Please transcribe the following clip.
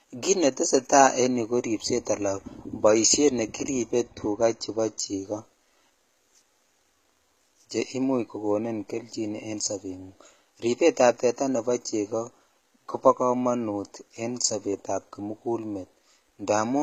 Kut netesetai en yuu ko baet ab tetaa nekiriibee teta nebo cheko(puse) che imuch kokonin kelyiin en sobngung ripet tetaa nebo chekob kobo komonut en sobet ak kimukul met aketugul indamun